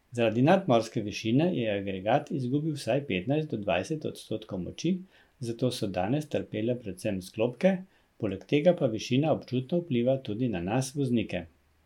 Zaradi nadmorske višine je agregat izgubil vsaj petnajst do dvajset odstotkov moči, zato so danes trpele predvsem sklopke, poleg tega pa višina občutno vpliva tudi na nas, voznike.